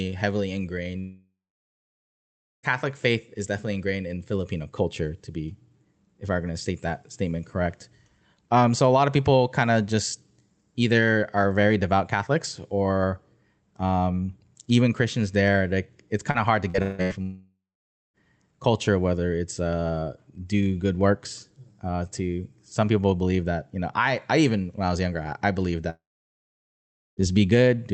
heavily ingrained. Catholic faith is definitely ingrained in Filipino culture, to be, if I'm going to state that statement correct. Um, so a lot of people kind of just either are very devout Catholics or um, even Christians there. Like it's kind of hard to get away from culture, whether it's uh, do good works uh, to some people believe that you know i i even when i was younger i, I believed that just be good do